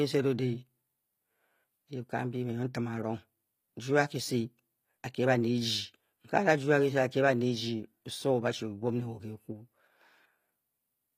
nsed a de? yip kambi mme mmu n-tim arong jua kise a-kye baned ejiji ke a da jua kise a-kye baned ejyi oso o ba chi o buom ne wo ke kwu